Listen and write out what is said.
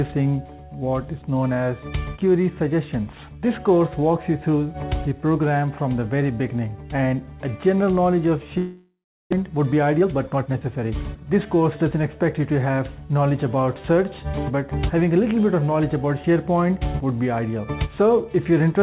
what is known as query Suggestions. This course walks you through the program from the very beginning and a general knowledge of SharePoint would be ideal but not necessary. This course doesn't expect you to have knowledge about search, but having a little bit of knowledge about SharePoint would be ideal. So if you're